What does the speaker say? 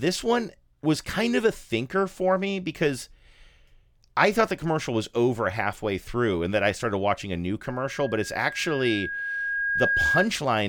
this one was kind of a thinker for me because. I thought the commercial was over halfway through and that I started watching a new commercial, but it's actually the punchline